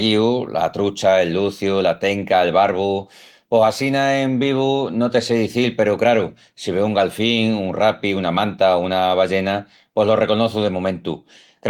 ríu, la trucha, el luciu, la tenca, el barbu, pos assina en vivu no te sé izil peru, craru, si veu un galfín, un rapi, una manta o una ballena pos lo reconoçu de momentu.